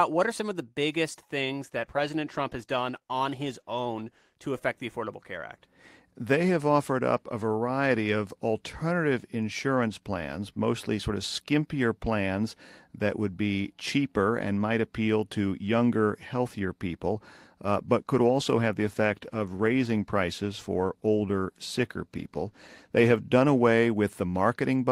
what are some of the biggest things that President Trump has done on his own to affect the Affordable Care Act? They have offered up a variety of alternative insurance plans, mostly sort of skimpier plans that would be cheaper and might appeal to younger, healthier people uh, but could also have the effect of raising prices for older, sicker people. They have done away with the marketing